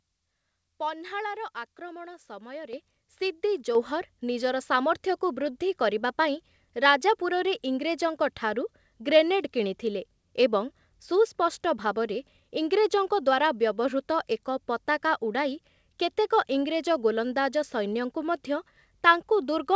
ପହ୍ନାଳାର ଆକ୍ରମଣ ସମୟରେ ସିଦ୍ଦି ଜୌହର୍ ନିଜର ସାମର୍ଥ୍ୟକୁ ବୃଦ୍ଧି କରିବା ପାଇଁ ରାଜାପୁରରେ ଇଂରେଜଙ୍କଠାରୁ ଗ୍ରେନେଡ଼୍ କିଣିଥିଲେ ଏବଂ ସୁସ୍ପଷ୍ଟ ଭାବରେ, ଇଂରେଜଙ୍କ ଦ୍ଵାରା ବ୍ୟବହୃତ ଏକ ପତାକା ଉଡ଼ାଇ, କେତେକ ଇଂରେଜ ଗୋଲନ୍ଦାଜ ସୈନ୍ୟଙ୍କୁ ମଧ୍ୟ ତାଙ୍କୁ ଦୁର୍ଗ